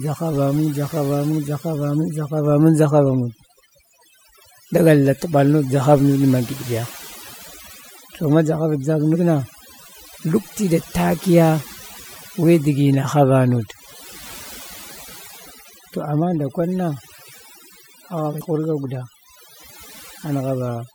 dʒahava mung dʒahava mung dʒahava mud, dagal da tbalnud mung dʒahava ma didimud, to ma dʒahavt dʒahg na lukti da takiya wadigi nahavan nud, to ama ndakwanna aba chihurga guda